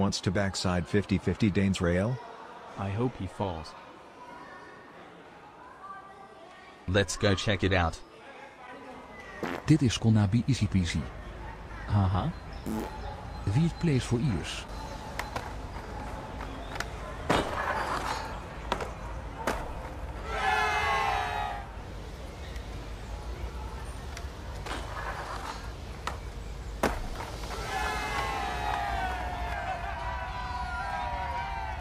wants to backside 50-50 Danes rail? I hope he falls. Let's go check it out. Dit is Konabi Easy Peasy. Haha. Uh -huh. for ears.